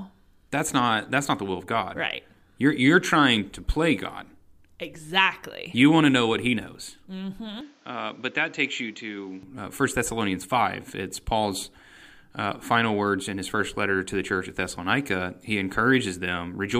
That's not that's not the will of God. Right. You're you're trying to play God. Exactly. You want to know what he knows. Mm-hmm. Uh, but that takes you to uh, Thessalonians 5. It's Paul's uh, final words in his first letter to the church at Thessalonica. He encourages them rejoice